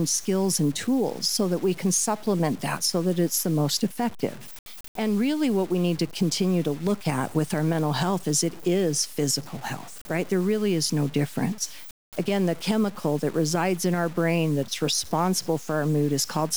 skills and tools so that we can supplement that so that it's the most effective. And really, what we need to continue to look at with our mental health is it is physical health, right? There really is no difference. Again, the chemical that resides in our brain that's responsible for our mood is called